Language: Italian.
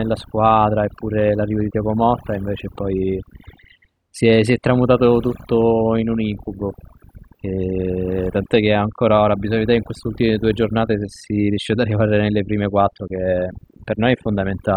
nella squadra, eppure l'arrivo di Thiago Motta, invece poi si è si è tramutato tutto in un incubo. E tant'è che ancora ora bisogna vedere in queste ultime due giornate se si riesce ad arrivare nelle prime quattro, che per noi è fondamentale.